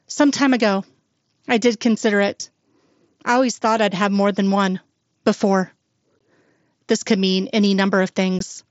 Some time ago, I did consider it. I always thought I'd have more than one before. This could mean any number of things